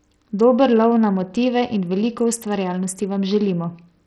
Dober lov na motive in veliko ustvarjalnosti vam želimo!